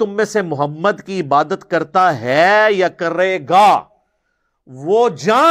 تم میں سے محمد کی عبادت کرتا ہے یا کرے گا وہ جان